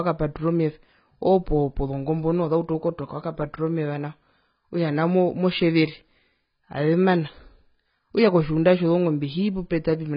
wakapaturura omeva oopo opozongombo noho zautu okukotoka wakapaturura omeva nao okutja nao motjevere azemana okutja kotjunda tjozongombe hii pupetapi